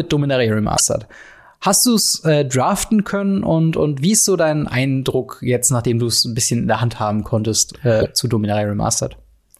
mit Dominaria Remastered. Hast du es äh, draften können und, und wie ist so dein Eindruck jetzt, nachdem du es ein bisschen in der Hand haben konntest, äh, zu Dominaria Remastered?